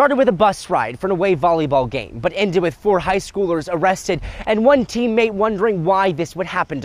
started with a bus ride for an away volleyball game, but ended with four high schoolers arrested and one teammate wondering why this would happen